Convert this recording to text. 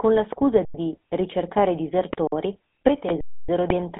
con la scusa di "ricercare disertori" pretesero di